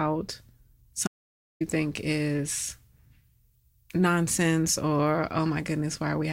about something you think is nonsense or oh my goodness, why are we